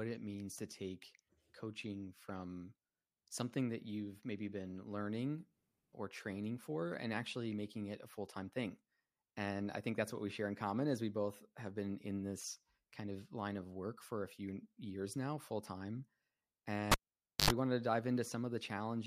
it means to take coaching from something that you've maybe been learning or training for and actually making it a full time thing. And I think that's what we share in common is we both have been in this kind of line of work for a few years now, full time. And we wanted to dive into some of the challenges